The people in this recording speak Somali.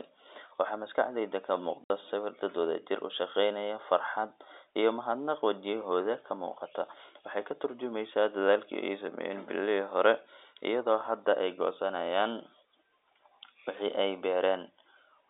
Waxaa maskaxdayda ka muuqda sawir dad wadajir u shaqaynaya, farxad iyo mahadnaq wajiyadooda ka muuqata. Waxay ka tarjumaysaa dadaalkii ay sameeyeen bilihii hore, iyadoo hadda ay goosayaan wixii ay beereen.